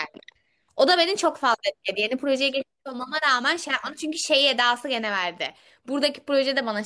geldi. O da beni çok fazla etkiledi. Yeni projeye geçmiş olmama rağmen şey yapmadım. Çünkü şey edası gene verdi. Buradaki proje de bana